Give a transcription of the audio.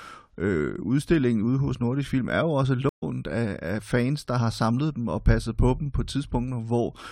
øh, udstillingen ude hos Nordisk Film, er jo også lånt af, af fans, der har samlet dem og passet på dem på tidspunkter, hvor